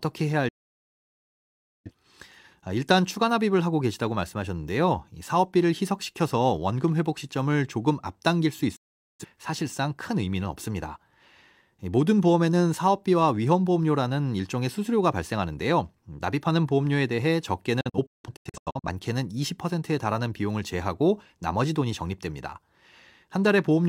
어떻게 해야 할지 아, 일단 추가 납입을 하고 계시다고 말씀하셨는데요. 사업비를 희석시켜서 원금 회복 시점을 조금 앞당길 수 있을 사실상 큰 의미는 없습니다. 모든 보험에는 사업비와 위험보험료라는 일종의 수수료가 발생하는데요. 납입하는 보험료에 대해 적게는 5%에서 많게는 20%에 달하는 비용을 제하고 나머지 돈이 적립됩니다. 한 달에 보험료로